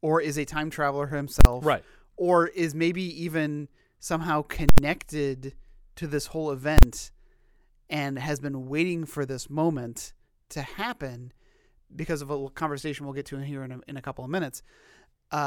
or is a time traveler himself. Right. Or is maybe even somehow connected to this whole event and has been waiting for this moment to happen because of a conversation we'll get to here in a, in a couple of minutes.